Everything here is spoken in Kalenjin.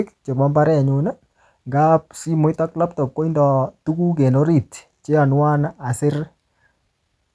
chebo mbaret nyun. Nga simoit ak laptop kotindoi tuguk en orit, che yanwan asir-asir